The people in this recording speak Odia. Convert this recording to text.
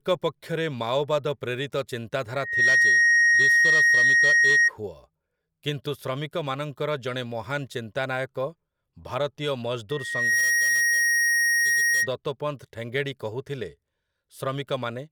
ଏକ ପକ୍ଷରେ ମାଓବାଦ ପ୍ରେରିତ ଚିନ୍ତାଧାରା ଥିଲା ଯେ ବିଶ୍ୱର ଶ୍ରମିକ ଏକ ହୁଅ, କିନ୍ତୁ ଶ୍ରମିକମାନଙ୍କର ଜଣେ ମହାନ ଚିନ୍ତାନାୟକ ଭାରତୀୟ ମଜଦୁର୍ ସଂଘର ଜନକ ଶ୍ରୀଯୁକ୍ତ ଦତୋପନ୍ତ ଠେଙ୍ଗେଡ଼ି କହୁଥିଲେ "ଶ୍ରମିକମାନେ